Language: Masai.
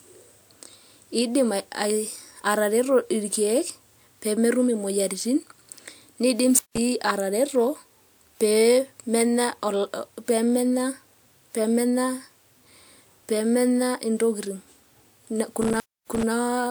atareto irkeek pee metum imoyoiaritin, niindim sii atareto pee menya